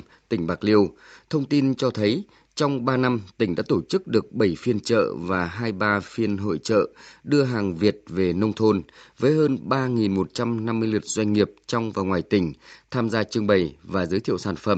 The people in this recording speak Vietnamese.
tỉnh Bạc Liêu, thông tin cho thấy trong 3 năm, tỉnh đã tổ chức được 7 phiên chợ và 23 phiên hội chợ đưa hàng Việt về nông thôn với hơn 3.150 lượt doanh nghiệp trong và ngoài tỉnh tham gia trưng bày và giới thiệu sản phẩm,